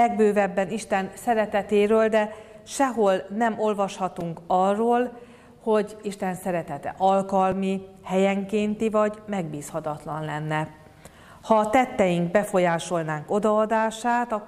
legbővebben Isten szeretetéről, de sehol nem olvashatunk arról, hogy Isten szeretete alkalmi, helyenkénti vagy megbízhatatlan lenne. Ha a tetteink befolyásolnánk odaadását, akkor